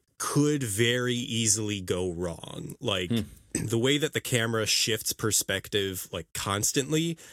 could very easily go wrong like hmm the way that the camera shifts perspective like constantly